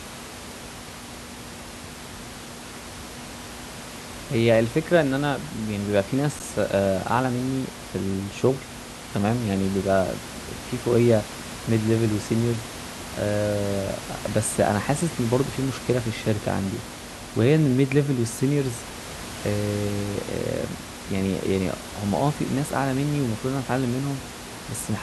هي الفكرة ان انا يعني بيبقى في ناس آه، اعلى مني في الشغل تمام يعني بيبقى في فوقية ميد ليفل وسينيورز بس انا حاسس ان برضه في مشكلة في الشركة عندي وهي ان الميد ليفل والسينيورز آه، آه، يعني يعني هم اه في ناس اعلى مني ومفروض انا اتعلم منهم بس